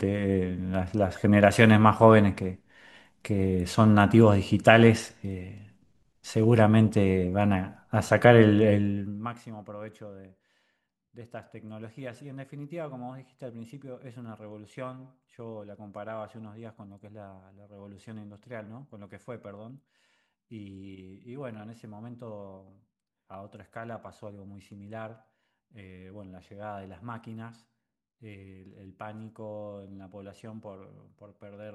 frecuente. eh, las, las generaciones más jóvenes que, que son nativos digitales eh, seguramente van a, a sacar el, el máximo provecho de estas tecnologías. Y en definitiva, como vos dijiste al principio, es una revolución. Yo la comparaba hace unos días con lo que es la, la revolución industrial, ¿no? Con lo que fue, perdón. Y, y bueno, en ese momento, a otra escala, pasó algo muy similar. Eh, bueno, la llegada de las máquinas, eh, el, el pánico en la población por, por perder